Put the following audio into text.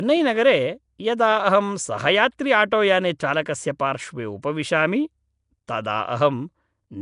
चेन्नैनगरे यदा अहं सहयात्रिआटोयाने चालकस्य पार्श्वे उपविशामि, तदा अहं